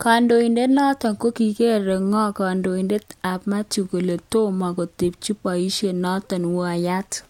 Kondoidet noton kokiger'ngog kandoinatet tab Mathew kole tomo kotebchi boisho noton wunyat.